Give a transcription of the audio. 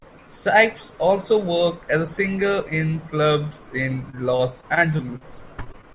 Cipes also works as a singer in clubs in Los Angeles.